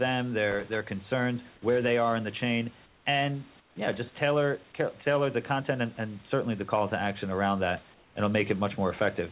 them, their their concerns, where they are in the chain, and yeah, just tailor tailor the content and, and certainly the call to action around that, and it'll make it much more effective.